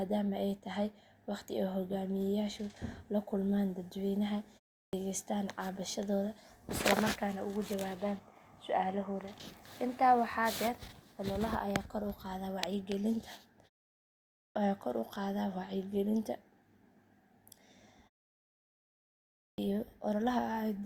maadaama ay tahay wakhti ay hoggaamiyeyaashu la kulmaan dadweynaha, dhageystaan cabashadooda, isla markaana uga jawaabaan su’aalahooda. Intaa waxaa dheer ol’olaha ayaa kor u qaada